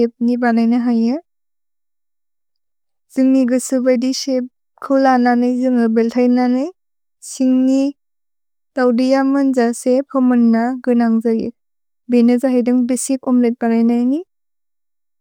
शपे नि बनेने हैय। थुन्ग्क्रि गेसव् ब्य् द् शपे को लन ने, त्सन्गे बेल्थै न ने। सिन्गि। दव्दिय मन्ज द् शपे होमन गुनन्ग्जगि। भेने जहेदन्ग् बसिच् ओमेलेत्ते बनेने हैनि।